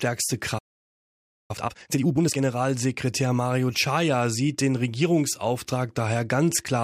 stärkste Kraft ab. CDU-Bundesgeneralsekretär Mario Chaya sieht den Regierungsauftrag daher ganz klar